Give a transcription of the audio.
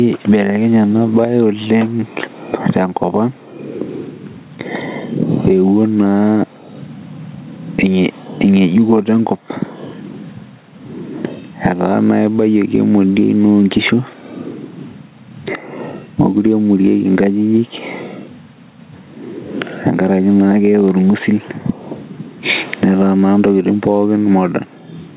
ibelekenye ena bae oleng tenkop ang'.eewuo naa engejukoto enkop. etaa naa ibayioki emodiei oo nkishu, meekure nemirieki nkajijik. tenkaraki naa keeta olgusil. neeta naa intokitin pookin. modern